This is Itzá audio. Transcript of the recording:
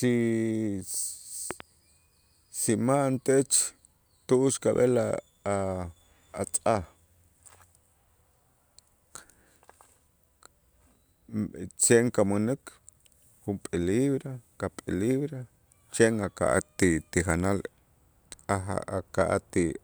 si si ma'antech tu'ux kab'el a' a' tzaj, chen kamänäk junp'ee libra, ka'p'ee libra chen aka'aj ti ti janal a' ja' aka'aj ti